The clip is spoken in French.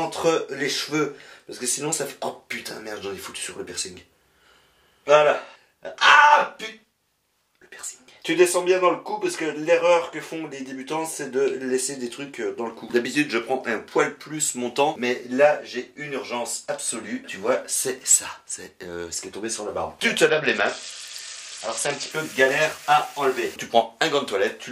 entre les cheveux. Parce que sinon, ça fait. Oh putain, merde, j'en ai foutu sur le piercing. Voilà. Ah putain Le piercing. Tu descends bien dans le cou parce que l'erreur que font les débutants, c'est de laisser des trucs euh, dans le cou. D'habitude, je prends un poil plus mon temps, mais là, j'ai une urgence absolue. Tu vois, c'est ça. C'est euh, ce qui est tombé sur la barre. Tu te laves les mains. Alors, c'est un petit peu de galère à enlever. Tu prends un gant de toilette, tu